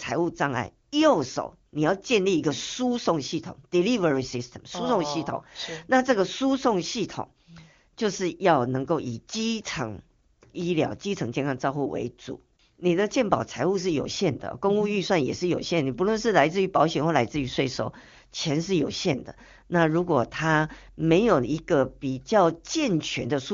财务障碍，右手你要建立一个输送系统 （delivery system，输送系统）。那这个输送系统就是要能够以基层医疗、基层健康照护为主。你的健保财务是有限的，公务预算也是有限。你不论是来自于保险或来自于税收，钱是有限的。那如果他没有一个比较健全的输